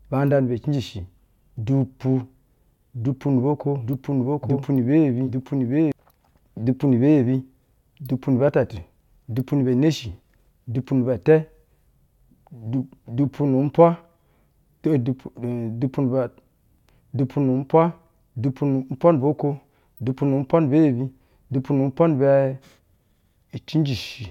buhaŋda-ni-bɛ-ciijishi, dupu. Dupu-nu-boo-ko, dupu-ni-bɛ-iyebi, dupu-ni-bɛ-iyebi, dupu-ni-bɛ-tɛtu, dupu-ni-bɛ-neshi, dupu-ni-bɛ-tɛ, du, dupu-nu-umpwa. To, dupu, en, dupu-ni-bɛ, dupu-nu-umpwa. Dupu-nu-upwa-nu-boo-ko, dupu-nu-umpwa-ni-bɛ-iyebi, dupu-nu-umpwa-ni-bɛ-icinjishi,